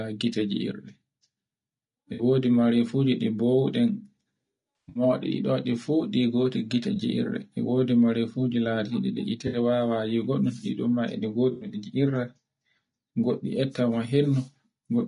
gite gi'ir. E wodi marefuje ɗi mbowuɗen, mo ɗiɗo ɗi fu ɗi godi gite gi'irɗe, e wodi marefuji latiɗi ɗi hitere wawa yugoɗum, ɗiɗum ma e ɗigotum ɗi ngi'ierta, goɗɗi ettanwa hendu, goɗɗi